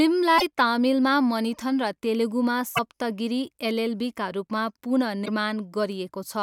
फिल्मलाई तमिलमा मनिथन र तेलुगुमा सप्तगिरी एलएलबीका रूपमा पुनः निर्माण गरिएको छ।